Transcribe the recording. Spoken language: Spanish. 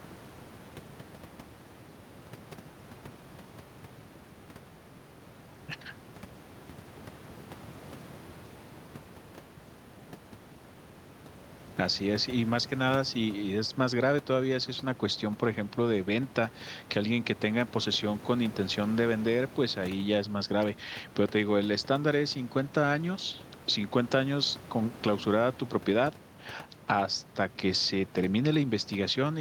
Así es, y más que nada, si es más grave todavía, si es una cuestión, por ejemplo, de venta, que alguien que tenga en posesión con intención de vender, pues ahí ya es más grave. Pero te digo, el estándar es 50 años, 50 años con clausurada tu propiedad hasta que se termine la investigación